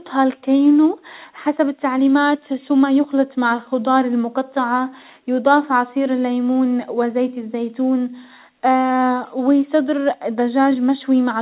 يطهى الكينو حسب التعليمات سم يخلط مع الخضار المقطعة، يضاف عصير الليمون و زيت الزيتون وصدر دجاج مشوي مع